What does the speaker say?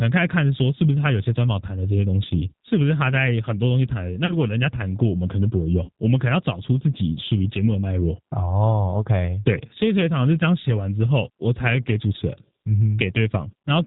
能看看看说是不是他有些专访谈的这些东西，是不是他在很多东西谈。那果人家谈过，我们可能就不会用，我们可能要找出自己属于节目的脉络。哦，OK，对，所以以常常是这样写完之后，我才给主持人，给对方，然后